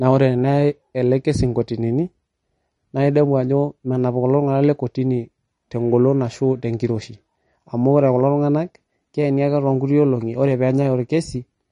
naa ore teneyay ele kesi nkotinini naa inepu ajo menap kulo tunganak lekotini tengolon ashu tenkiroshi amu ore kulotunganak keeni ake toonkuti olongi ore penyae orkesi